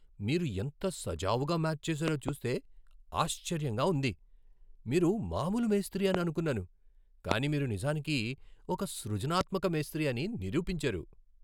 మీరు ఎంత సజావుగా మ్యాచ్ చేశారో చూస్తే ఆశ్చర్యంగా ఉంది. మీరు మామూలు మేస్త్రి అని అనుకున్నాను, కానీ మీరు నిజానికి ఒక సృజనాత్మక మేస్త్రి అని నిరూపించారు.